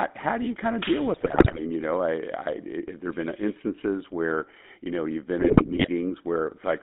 how do you kind of deal with that? I mean, you know, I, I have there been instances where you know you've been in meetings where it's like,